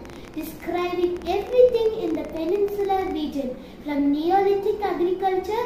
describing everything in the peninsular region from Neolithic agriculture